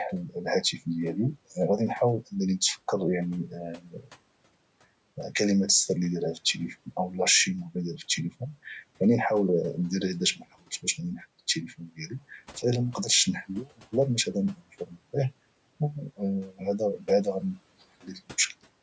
نحل الهاتف ديالي غادي نحاول انني نتفكر كلمه السر اللي دايرها في التليفون والله الشيما يدير في التليفون يعني غادي نحاول ندير عده محاولات باش نحل التليفون ديالي فاذا ما قدرتش نحله ونقدر مثلا نفورماطي وبهذا غانكون حليت المشكل